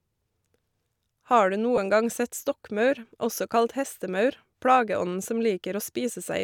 Har du noen gang sett stokkmaur , også kalt hestemaur, plageånden som liker å spise seg